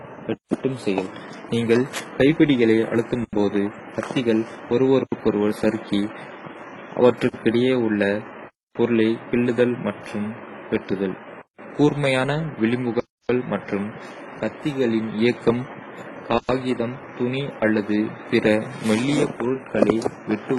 வெட்டும் செயல் நீங்கள் கைப்பிடிகளை அழுத்தும் போது, கத்திகள் ஒருவருக்கொருவர் சறுக்கி, அவற்றுக்கிடையே உள்ள பொருளை கிள்ளுதல் மற்றும் வெட்டுதல். கூர்மையான விளிம்புகள் மற்றும் கத்திகளின் இயக்கம் காகிதம், துணி அல்லது பிற மெல்லிய பொருட்களை வெட்டுவதை